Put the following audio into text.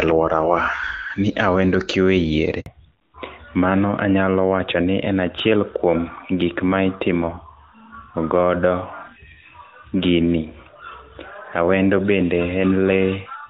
alworawa ni awendo kiwe yiere. Mano anyalo wacho ni en achiel kuom gik ma itimo godo gini. Awendo bende en lee